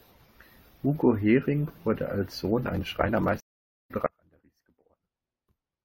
Hugo Häring wurde als Sohn eines Schreinermeisters Biberach an der Riß geboren.